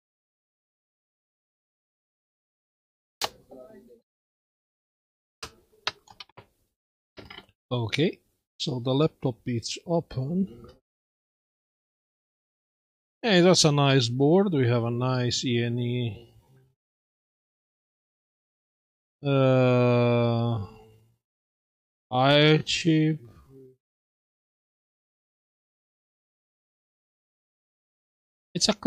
Okay. So the laptop is open. Hey, that's a nice board. We have a nice ENE uh, IO chip. It's a